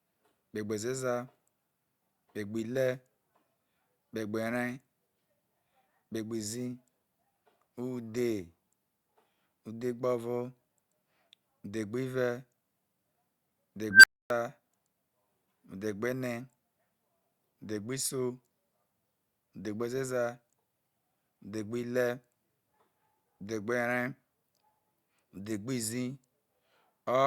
kpegbezeza kpegbihre, kpegberee, kpegbizii, udhe, udhegbo̱vo̱ udhegbi̱ve̱, udhegbesa, udhegbene, udhegbisoi, udhegbezeza, udhegbihre̱ udhegberee, udhegbizii,